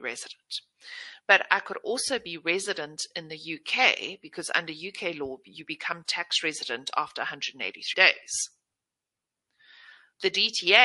resident. But I could also be resident in the UK because under UK law, you become tax resident after 183 days. The DTA